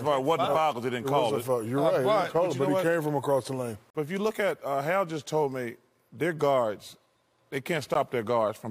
wasn't a foul because he uh, didn't call it. You're right. But, he didn't call it, but he came from across the lane. But if you look at uh, Hal, just told me their guards, they can't stop their guards from